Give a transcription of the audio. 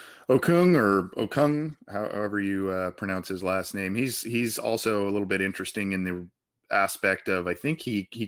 Okung or Okung, however you uh, pronounce his last name, he's he's also a little bit interesting in the aspect of I think he he